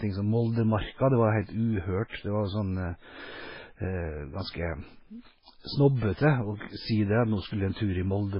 ting som Moldemarka, det var heilt uhørt, det var sånn ganske snobbete å g si det, nå skulle jeg en tur i